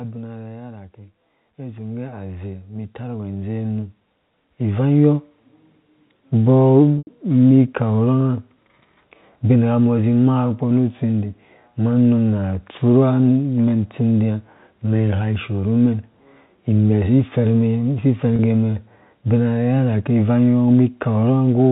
abina rherhehake ngge itsu umum ngge aze ni itarwɛɛ inzee unum ivangyɔ abɔɔ umlei ikau urhonga ama ubingha zi maakpɔ ru utsindi ama unum na tsurhuwa umɛn utsindia umɛn igha ishorumɛn, imerh si ifermen, si ifeungge umɛn abina arherherhake ivangyɔ umbi akau urhonga nggu